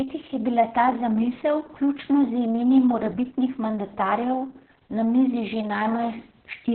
letih je bila ta zamisel, vključno z imeni morebitnih mandatarjev, na mizi že najmanj